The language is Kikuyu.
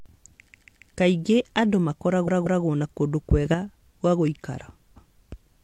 Kaingĩ andũ nĩ makoragwo na kũndũ kwega gwa gũikara